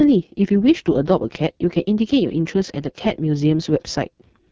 finally if you wish to adopt a cat you can indicate your interest at the Cat Museum's website